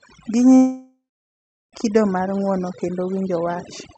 Ginyiso kido mar ng’uono kendo winjo wach.